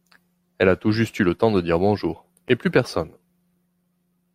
Elle a tout juste eu le temps de dire bonjour, et plus personne!